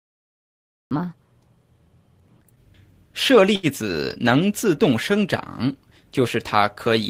吗？舍利子能自动生长，就是它可以